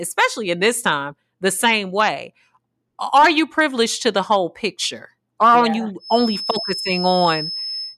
especially in this time, the same way are you privileged to the whole picture? Or yeah. are you only focusing on